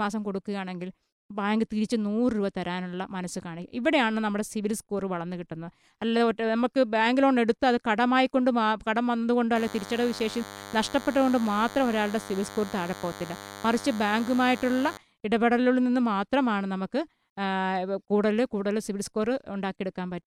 മാസം കൊടുക്കുകയാണെങ്കിൽ ബാങ്ക് തിരിച്ച് നൂറ് രൂപ തരാനുള്ള മനസ്സ് കാണിക്കുക ഇവിടെയാണ് നമ്മുടെ സിവിൽ സ്കോർ വളർന്നു കിട്ടുന്നത് അല്ല ഒറ്റ നമുക്ക് ബാങ്ക് ലോൺ എടുത്ത് അത് കടമായിക്കൊണ്ട് മാ കടം വന്നതുകൊണ്ട് അല്ലെങ്കിൽ തിരിച്ചടവ് ശേഷി നഷ്ടപ്പെട്ടുകൊണ്ട് മാത്രം ഒരാളുടെ സിവിൽ സ്കോർ താഴെ പോകത്തില്ല മറിച്ച് ബാങ്കുമായിട്ടുള്ള ഇടപെടലുകളിൽ നിന്ന് മാത്രമാണ് നമുക്ക് കൂടുതൽ കൂടുതൽ സിവിൽ സ്കോർ ഉണ്ടാക്കിയെടുക്കാൻ പറ്റുക